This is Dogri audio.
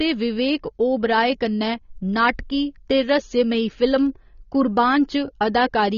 ते विवेक ओबेराय कन्नै नाटकी ते रहस्यमयी फिल्म 'कुर्बान' च अदाकारी